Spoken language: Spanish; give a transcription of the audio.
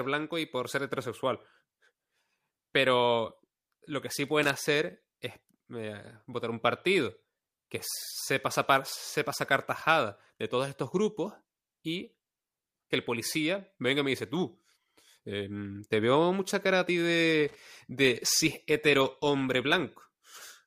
blanco y por ser heterosexual. Pero lo que sí pueden hacer es eh, votar un partido que sepa, sacar tajada de todos estos grupos y que el policía venga y me dice, tú, em, te veo mucha cara a ti de, de cis hetero hombre blanco